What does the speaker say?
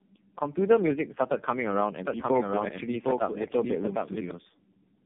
computer music started coming around and people could actually set up little bedroom studios